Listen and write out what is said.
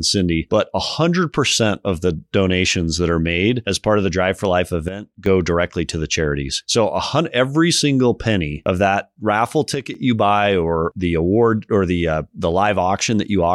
Cindy, but 100% of the donations that are made as part of the Drive for Life event go directly to the charities. So every single penny of that raffle ticket you buy or the award or the uh, the live auction that you auction